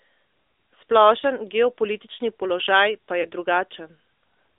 Splošen geopolitični položaj pa drugačen.